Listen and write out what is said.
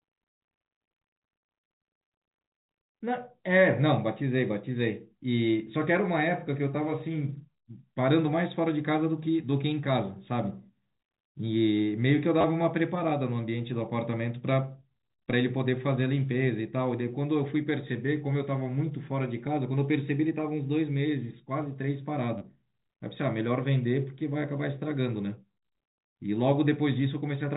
Não, é, não, batizei, batizei. E só que era uma época que eu tava assim, parando mais fora de casa do que do que em casa, sabe? E meio que eu dava uma preparada no ambiente do apartamento para para ele poder fazer a limpeza e tal. E daí, quando eu fui perceber, como eu estava muito fora de casa, quando eu percebi, ele estava uns dois meses, quase três parado. Aí eu pensei, ah, melhor vender porque vai acabar estragando, né? E logo depois disso eu comecei a